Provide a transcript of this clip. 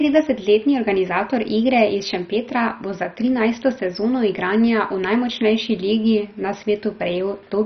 Štiriintridesetletni organizator igre iz Šempetra bo za trinajsto sezono igranja v najmočnejši ligi na svetu prejel